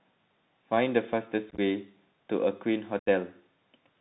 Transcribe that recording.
find the fastest way to Aqueen Hotel